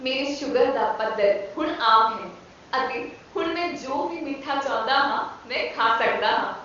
ਮੇਰੇ ਸ਼ੂਗਰ ਦਾ ਪੱਧਰ ਹੁਣ ਆਮ ਹੈ ਅਤੇ ਹੁਣ ਮੈਂ ਜੋ ਵੀ ਮਿੱਠਾ ਚਾਹੁੰਦਾ ਹਾਂ ਮੈਂ ਖਾ ਸਕਦਾ ਹਾਂ।